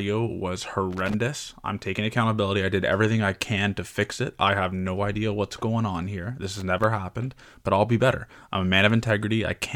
was horrendous. I'm taking accountability. I did everything I can to fix it. I have no idea what's going on here. This has never happened, but I'll be better. I'm a man of integrity. I can't